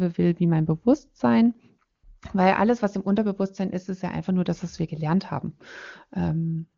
will wie mein Bewusstsein weil alles, was im Unterbewusstsein ist, ist ja einfach nur das, was wir gelernt haben. Ähm,